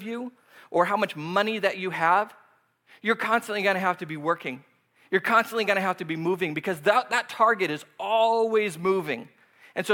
you or how much money that you have, you're constantly going to have to be working. You're constantly going to have to be moving because that, that target is always moving. And so,